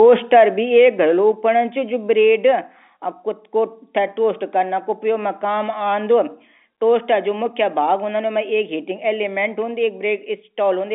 टोस्टर भी एक घरेलू उपकरण जू ब्रेड थै टोस्ट कनो काम मा आंदू। टोस्ट जू मुख्य भाग हूंदन ऊ हूदन हिटिग एरीमेंट बेल स्टॉल